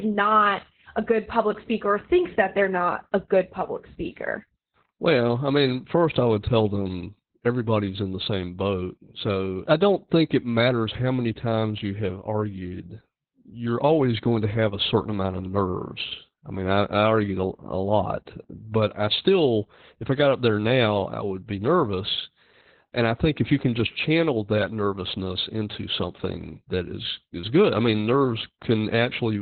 not a good public speaker or thinks that they're not a good public speaker? Well, I mean, first I would tell them everybody's in the same boat. So I don't think it matters how many times you have argued, you're always going to have a certain amount of nerves. I mean, I, I argued a, a, lot, but I still, if I got up there now, I would be nervous and I think if you can just channel that nervousness into something that is, is good, I mean, nerves can actually